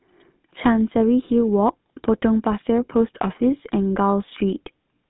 Chancery Hill Walk Potong Pasir Post Office and Gul Street